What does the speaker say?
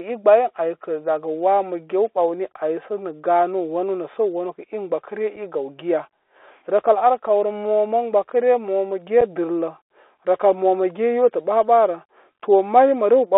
kə'i gbayi ən aykə kə daga waa mə gew ɓawni ai sə nə' ganuu wanu nə səwanu kə' in gbakəryə i gaw giya. Rəkal ar kawrə mo man gbakə ryə mo mə gye dɨrtə, rəkal mo mə gye yotə ba'ɓa' rə. To mari mə rew